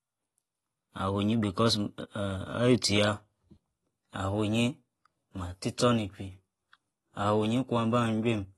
ah-funinyi because e-eh, eh awuir tchi-yah, awinyi mah-tchi-echor ni-ection echoulii, ah-wiyi kuaba juim,